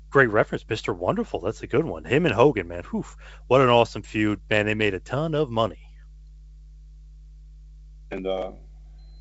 great reference, Mister Wonderful. That's a good one. Him and Hogan, man. Whew, what an awesome feud, man. They made a ton of money. And uh,